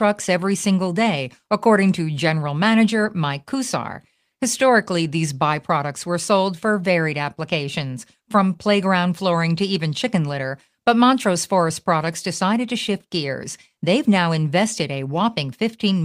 trucks every single day, according to General Manager Mike Kusar. Historically, these byproducts were sold for varied applications, from playground flooring to even chicken litter, but Montrose Forest Products decided to shift gears. They've now invested a whopping 15